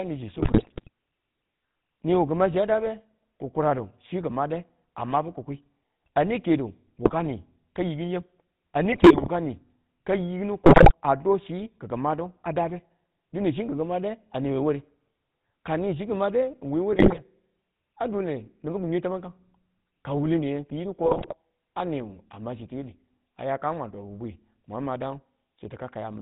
kachi sufure niyu maka chiya dabe kikuradu chi kimade a mabu kikwi ane kedu ane kedu chi nibu ki fwade ane kedu wukani kayi kininko a do chi ki̱ kimadi a daabe dine chikiki made ane ware kani chi ki made we warenge a dole nibu ki nwe tamankan ka wuleniye kayidi ko a niwu ama chi tiyili aya kang mwan dobu bwi kang ma dang chittu ka kayaminu